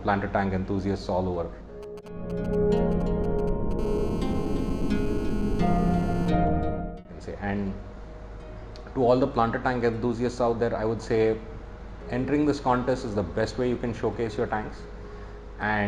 tank enthusiasts all over. And to all the planted tank enthusiasts out there, I would say entering this contest is the best way you can showcase your tanks and